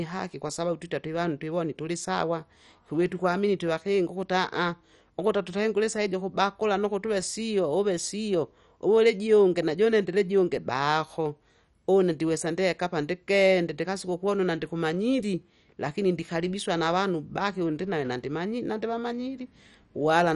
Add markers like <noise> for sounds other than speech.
Ndilinihaki kwassabau twita twivandu twivonu tulisawa, ikiwitukwamini twivakinga ukuti ukuti, <hesitation> ukuta atutengule isaijo kubakula nukuti uve sio uve sio, uvule ijungi najune ndirijungi baho. Une ndiwesa ndieakapa ndikende ndikasuke ukunu nandikumanyili, lakini ndikalibiswa navanu baki undinae nandimanyi nandivamanyiri, uwala